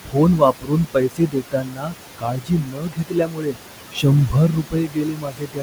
phone वापरून पैसे देताना काळजी न घेतल्यामुळे शंभर रुपये गेले माझे त्या